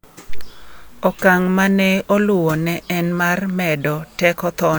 Okang' ma ne oluwo ne en mar medo teko tho